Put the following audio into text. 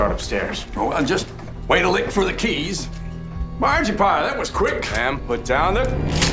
upstairs. Oh, well, just Wait a lick for the keys. Margie Pie, that was quick. Ma'am, put down the...